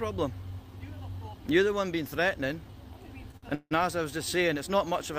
problem. You're the one being threatening. And as I was just saying, it's not much of